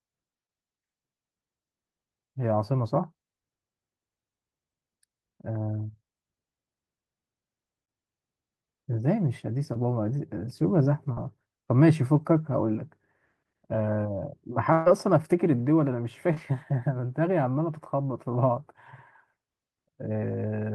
هي عاصمة صح آه، ازاي مش أديس أبابا أديس- آه، سيوة زحمة طب ماشي فكك هقول لك أه بحاول اصلا افتكر الدول انا مش فاكر أنا دماغي عماله بتخبط في بعض أه